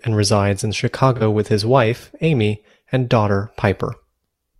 and resides in Chicago with his wife, Aimee, and daughter, Piper.